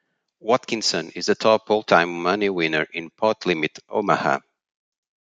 Watkinson is the top all-time money winner in Pot Limit Omaha.